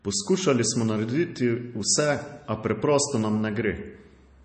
Poskušali smo narediti vse, a preprosto nam ne gre!